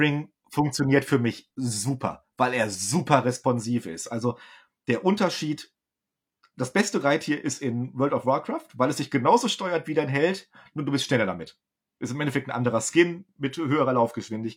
Ring funktioniert für mich super, weil er super responsiv ist. Also der Unterschied das beste Reittier ist in World of Warcraft, weil es sich genauso steuert wie dein Held, nur du bist schneller damit. Ist im Endeffekt ein anderer Skin mit höherer Laufgeschwindigkeit.